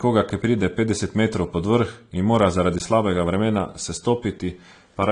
nekoga, ki pride petdeset metrov pod vrh in mora zaradi slabega vremena sestopiti, pa